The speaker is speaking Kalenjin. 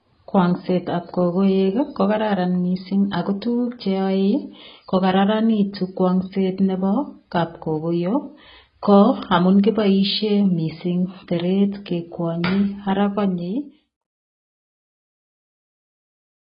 Kwangsetab kogoek ko kararan mising ago tuguk cheyoe kogararanitu kwangset nebo kapkogoiyo ko, amu kiboisie mising teret kekwonye, ara konye kokararanit kwanyonoto.